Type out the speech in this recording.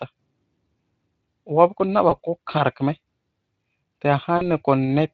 Wɔbegɔ naba kɔ'ɔm kãregɛ mɛ ti a san ni kɔ'ɔm nɛ